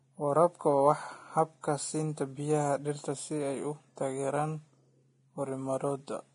Waraabka waa habka siinta biyaha dhirta si ay u taageeraan korriimadooda.